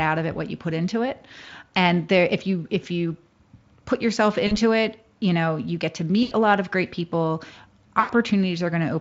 out of it what you put into it and there if you if you put yourself into it you know you get to meet a lot of great people opportunities are going to